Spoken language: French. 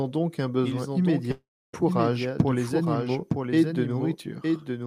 Ils ont donc un besoin immédiat fourrage pour les animaux et de nourriture.